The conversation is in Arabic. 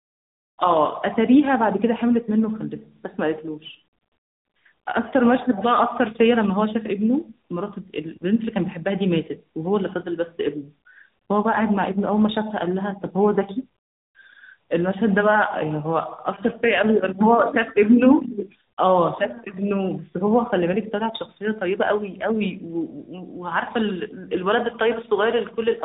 اه اتاريها بعد كده حملت منه وخلفت بس ما قالتلوش اكتر مشهد بقى اثر فيا لما هو شاف ابنه مراته البنت اللي كان بيحبها دي ماتت وهو اللي فضل بس ابنه هو بقى قاعد مع ابنه اول ما شافها قال لها طب هو ذكي المشهد ده بقى يعني هو أثر فيا قوي إن هو شاف ابنه اه شاف ابنه بس هو خلي بالك طالع بشخصية طيبة قوي قوي و- و- وعارفة ال- الولد الطيب الصغير اللي كل